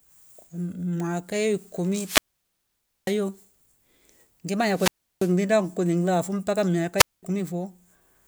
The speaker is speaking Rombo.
Kuum mwaka ye kumi ngemaya umlinda mkulimlafu mpaka ikumi vo